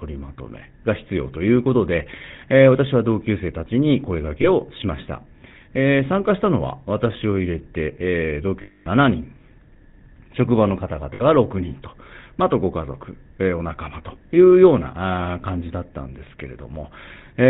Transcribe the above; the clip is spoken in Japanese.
取りまとめが必要ということで、えー、私は同級生たちに声掛けをしました、えー、参加したのは私を入れて、えー、同級7人職場の方々が6人と、あとご家族、えー、お仲間というような感じだったんですけれども、